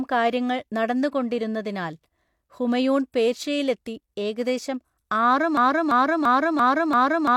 കാര്യങ്ങൾ നടന്നുകൊണ്ടിരുന്നതിനാൽ, ഹുമയൂൺ പേർഷ്യയിൽ എത്തി ഏകദേശം ആറു ജൂലൈ